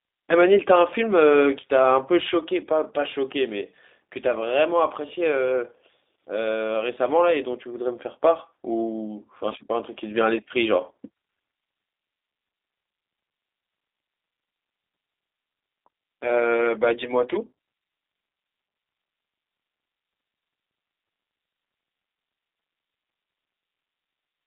Eh Manil, t'as un film euh, qui t'a un peu choqué, pas, pas choqué, mais que t'as vraiment apprécié euh, euh, récemment là et dont tu voudrais me faire part? Ou enfin, je sais pas, un truc qui te vient à l'esprit, genre. Euh, bah dis-moi tout.